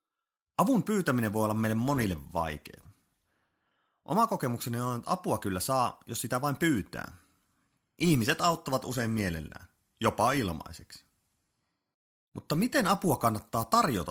Avun pyytäminen voi olla meille monille vaikeaa. Oma kokemukseni on, että apua kyllä saa, jos sitä vain pyytää. Ihmiset auttavat usein mielellään, jopa ilmaiseksi. Mutta miten apua kannattaa tarjota